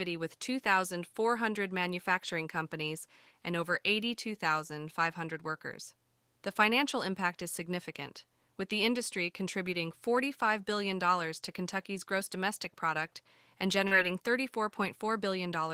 with 2,400 manufacturing companies and over 82,500 workers. The financial impact is significant, with the industry contributing $45 billion to Kentucky's gross domestic product and generating $34.4 billion